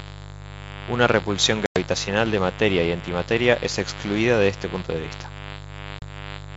Una repulsión gravitacional de materia y antimateria es excluida de este punto de vista.